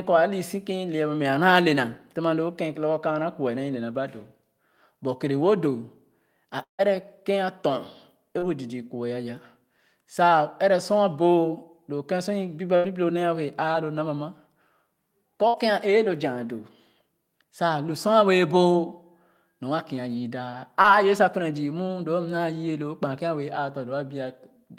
kɔ awu si kèn i le ama mɛa naavle na tema loo kèn lorgor kue naa i le na ba doo but kɛɛre wa doo a ɛrɛ kèn a tɔn é bu zii zii kue ayah saa ɛrɛ sor a boo doo kue ayah saa ɛrɛ sor a boo doo kèn sor i bip é bip lo nee a wɛɛ ãã lo nam ama kɔ kèn a é lo zan doo sa lu sor wɛɛ boo nu ah kia yii daah ãã ye sa kwene-zii muu doo m naa ye loo kpaa kén wɛɛ ãã tɔn doo a